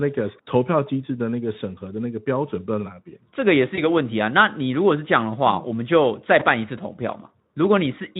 那个投票机制的那个审核的那个标准不知道在哪边。这个也是个问题啊。那你如果是这样的话，我们就再办一次投票嘛。如果你是